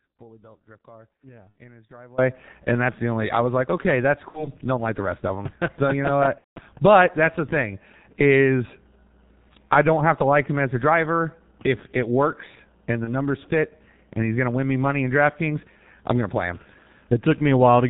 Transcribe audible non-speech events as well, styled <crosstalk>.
driveway, and that's the only. I was like, okay, that's cool. Don't like the rest of them. <laughs> So you know what? But that's the thing, is I don't have to like him as a driver if it works and the numbers fit, and he's going to win me money in DraftKings. I'm going to play him. It took me a while to